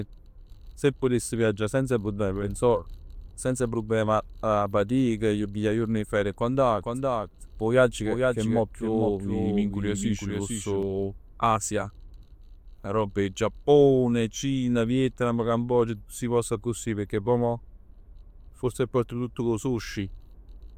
se putess viaggià senza prublem d' 'e sord, senza prublem d' 'a fatic, e piglià 'e juorn 'e ferie e quant'altro p' 'o viaggio che mo chiù chiù mi mi incuriosisce foss 'o Asia, roba 'e Giappone, Cina, Vietnam, Cambogia. Tutt sti posti accussì, pecchè poj mo forse è partut tutt d' 'o sushi,